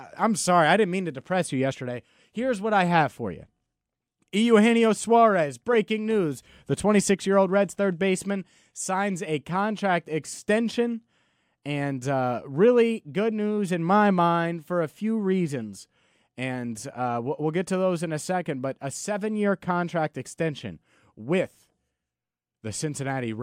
I'm sorry. I didn't mean to depress you yesterday. Here's what I have for you. Eugenio Suarez, breaking news. The 26 year old Reds third baseman signs a contract extension and uh, really good news in my mind for a few reasons. And uh, we'll, get to those in a second, but a seven year contract extension with the Cincinnati